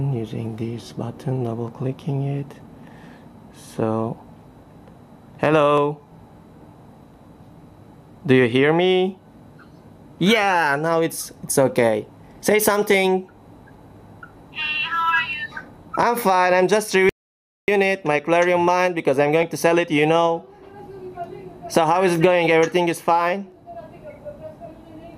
using this button double clicking it so hello do you hear me yeah now it's it's okay say something I'm fine. I'm just reviewing unit, my Clarion Mind, because I'm going to sell it, you know. So how is it going? Everything is fine?